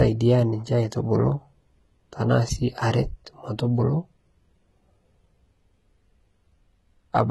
neisaidia ninshe aitubulu tanaa sii aret metubuluu